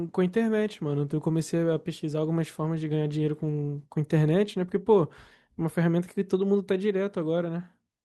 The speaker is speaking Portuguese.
com a internet, mano. Então, Eu comecei a pesquisar algumas formas de ganhar dinheiro com, com internet, né? Porque, pô, é uma ferramenta que todo mundo tá direto agora, né?